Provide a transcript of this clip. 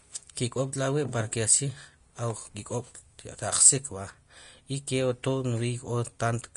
ki0 k'ob tlamwi' para que así ke k'ob' ajsik verdad y kewa' nodiy todo tanto